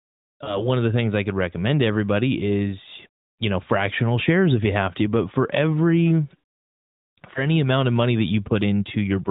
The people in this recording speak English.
one of the things I could recommend to everybody is, you know, fractional shares if you have to. But for every, for any amount of money that you put into your